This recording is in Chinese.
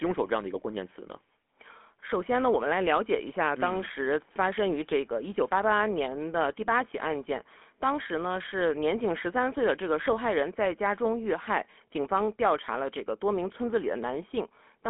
凶手”这样的一个关键词呢？首先呢，我们来了解一下当时发生于这个一九八八年的第八起案件。当时呢，是年仅十三岁的这个受害人在家中遇害，警方调查了这个多名村子里的男性。